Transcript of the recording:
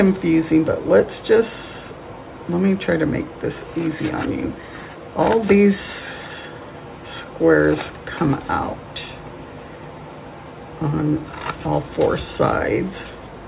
confusing, but let's just, let me try to make this easy on you. All these squares come out on all four sides.